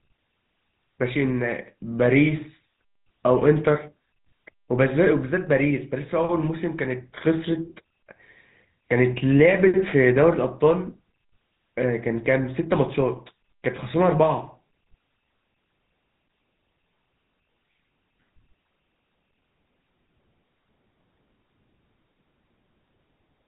ماشي ان باريس او انتر وبالذات وبالذات باريس باريس في اول موسم كانت خسرت كانت لعبت في دوري الابطال آه، كان كام ست ماتشات كانت خسرانه اربعه